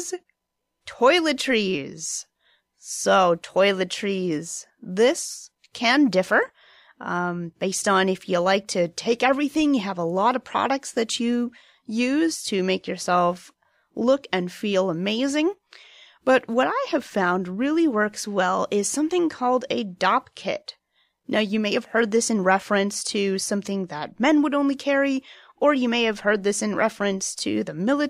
toiletries. So, toiletries. This can differ um, based on if you like to take everything, you have a lot of products that you use to make yourself look and feel amazing. But what I have found really works well is something called a Dopp kit. Now, you may have heard this in reference to something that men would only carry, or you may have heard this in reference to the